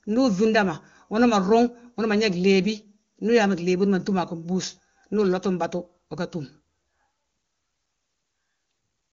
ndu uŧundama, unanman ruŋ, unaman yaa gléebi, ndu uyaama gléebi umanan túm a gimbús. Ndu unloti mbu uga túm.